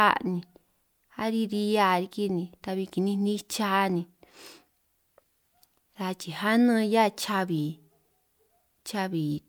ni ari rihia riki ni ta'bi ki'ninj nicha ni, achiij anan 'hia chabi chabi